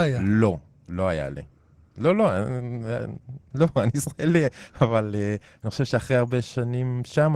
היה. לא, לא היה לי. לא, לא, אה, אה, לא, אני ישראלי, אבל אני חושב שאחרי הרבה שנים שם,